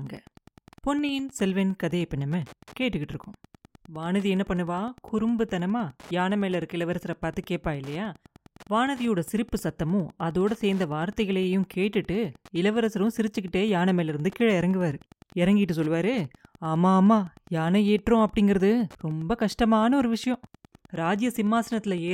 வாங்க பொன்னியின் செல்வன் கதையை இப்போ நம்ம கேட்டுக்கிட்டு இருக்கோம் வானதி என்ன பண்ணுவா குறும்புத்தனமா யானை மேல இருக்க இளவரசரை பார்த்து கேட்பா இல்லையா வானதியோட சிரிப்பு சத்தமும் அதோட சேர்ந்த வார்த்தைகளையும் கேட்டுட்டு இளவரசரும் சிரிச்சுக்கிட்டே யானை இருந்து கீழே இறங்குவார் இறங்கிட்டு சொல்லுவார் ஆமாம் ஆமாம் யானை ஏற்றோம் அப்படிங்கிறது ரொம்ப கஷ்டமான ஒரு விஷயம் ராஜ்ய சிம்மாசனத்தில்